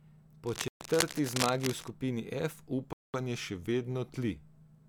Po četrti zmagi v skupini F upanje še vedno tli.